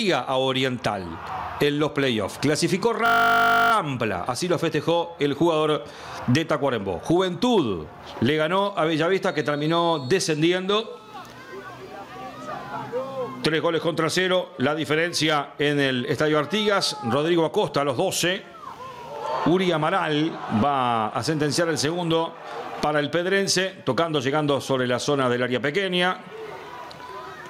a Oriental en los playoffs. Clasificó Rampla, así lo festejó el jugador de Tacuarembó. Juventud le ganó a Bellavista que terminó descendiendo. Tres goles contra cero, la diferencia en el Estadio Artigas. Rodrigo Acosta a los 12. Uri Amaral va a sentenciar el segundo para el Pedrense, tocando, llegando sobre la zona del área pequeña.